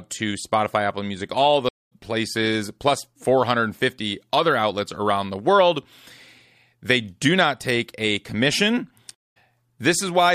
to Spotify, Apple Music, all the places, plus 450 other outlets around the world. They do not take a commission. This is why